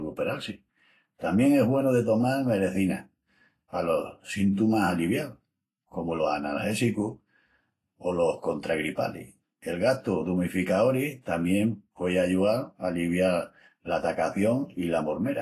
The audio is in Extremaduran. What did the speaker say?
recuperal-si. Tamién es güenu de tomal melecinas palos síntumas alivial, comu los analgésicus o los contragripalis. El gastu d'umificaoris tamién puei ayúal a alivial l'atacación i la mormera.